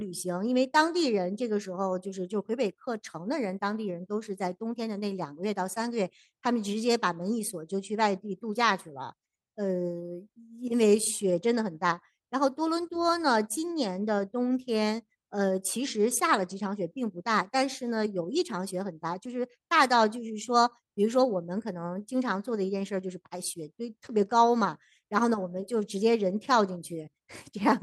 旅行，因为当地人这个时候就是就魁北克城的人，当地人都是在冬天的那两个月到三个月，他们直接把门一锁就去外地度假去了。呃，因为雪真的很大。然后多伦多呢，今年的冬天，呃，其实下了几场雪，并不大，但是呢，有一场雪很大，就是大到就是说，比如说我们可能经常做的一件事儿就是把雪堆特别高嘛，然后呢，我们就直接人跳进去，这样